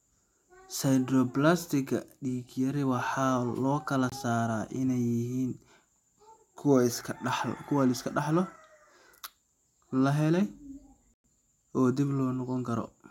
Sideroblastika dig yari waxaa loo kala saaraa inay yihiin kuwo la iska dhaxlo, la helay, oo dib loo noqon karo.